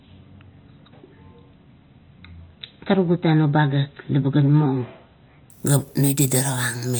karuk gat a noba gat laba muo ga budadarakang me